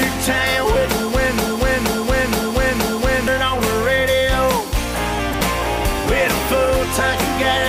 town Skynyrd on the radio. With a full tank of